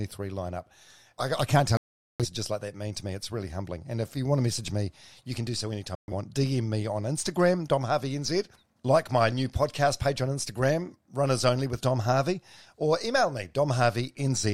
lineup. I, I, can't tell messages like that mean to me. It's really humbling. And if you want to message me, you can do so anytime want. DM me on Instagram, Dom Harvey NZ, like my new podcast page on Instagram, Runners Only with Dom Harvey, or email me, domharveynz